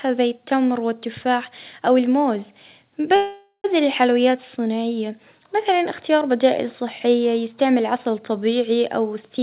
من رغبة في